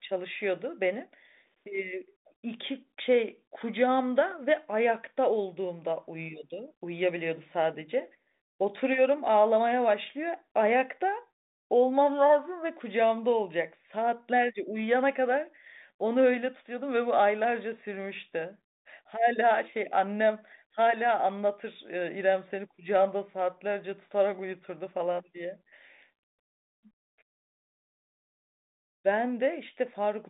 çalışıyordu benim e, iki şey kucağımda ve ayakta olduğumda uyuyordu. Uyuyabiliyordu sadece. Oturuyorum ağlamaya başlıyor. Ayakta olmam lazım ve kucağımda olacak. Saatlerce uyuyana kadar onu öyle tutuyordum ve bu aylarca sürmüştü. Hala şey annem hala anlatır e, İrem seni kucağında saatlerce tutarak uyuturdu falan diye. Ben de işte Faruk